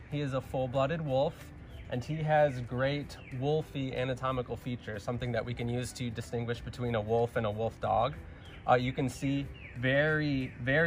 He is a full-blooded wolf, and he has great wolfy anatomical features, something that we can use to distinguish between a wolf and a wolf dog. Uh, you can see very, very